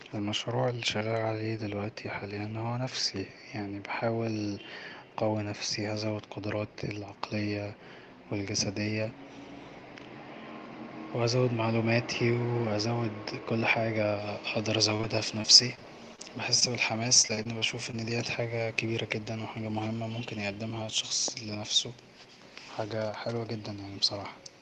المشروع اللي شغال عليه دلوقتي هو نفسي يعني بحاول اقوي نفسي ازود قدراتي العقلية والجسدية وازود معلوماتي وازود كل حاجة اقدر ازودها في نفسي وازود الحماس لاني بشوف دي حاجة مهمة جدا وحاجة كبيرة ممكن يقدمها شخص لنفسه حاجه حلوه جدا يعني بصراحة